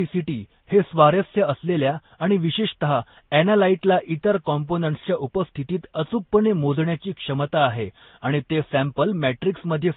हे स्वारस्य असलेल्या आणि विशेषतहा ॲनालाइटला इतर कॉम्पोनंट्सच्या उपस्थितीत अचूकपणे मोजण्याची क्षमता आहे आणि ते सॅंपल मॅट्रिक्समध्ये